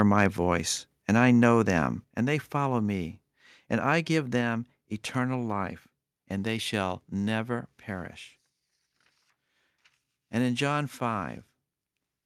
my voice, and I know them, and they follow me, and I give them eternal life and they shall never perish. And in John 5,